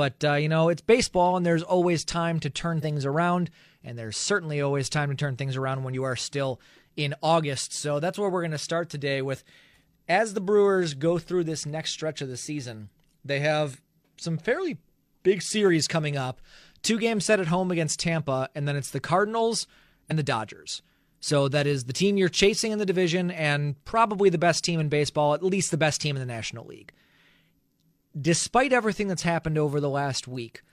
But, uh, you know, it's baseball, and there's always time to turn things around. And there's certainly always time to turn things around when you are still in August. So that's where we're going to start today with as the Brewers go through this next stretch of the season, they have some fairly big series coming up two games set at home against Tampa, and then it's the Cardinals and the Dodgers. So that is the team you're chasing in the division and probably the best team in baseball, at least the best team in the National League. Despite everything that's happened over the last week,